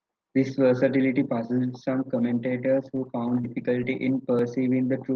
This versatility puzzled some commentators, who found difficulty in perceiving the